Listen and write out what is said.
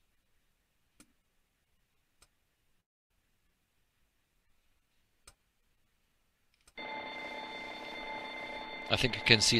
I think you can see